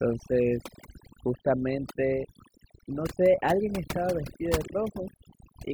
Entonces, justamente, no sé, alguien estaba vestido de rojo y